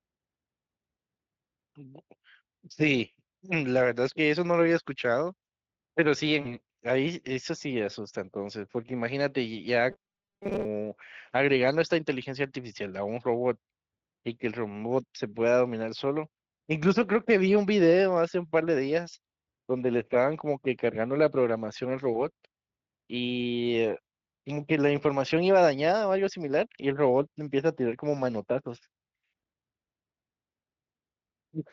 Sí, mm, la verdad es que eso no lo había escuchado, pero sí, en, ahí eso sí asusta entonces, porque imagínate ya como agregando esta inteligencia artificial a un robot y que el robot se pueda dominar solo. Incluso creo que vi un video hace un par de días donde le estaban como que cargando la programación al robot y eh, como que la información iba dañada o algo similar y el robot le empieza a tirar como manotazos.